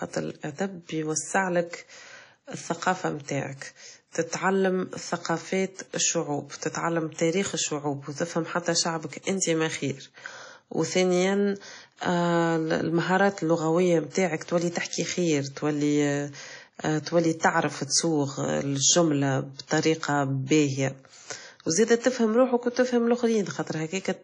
الادب يوسعلك الثقافة متاعك تتعلم الثقافات الشعوب تتعلم تاريخ الشعوب و تفهم حتى شعبك انت ماخير و ثانيا المهارات اللغوية متاعك تولي تحكي خير تولي تعرف تصوغ الجملة ب طريقة باهية و زادا تفهم روحك و تفهم لخرين خاطر هكاك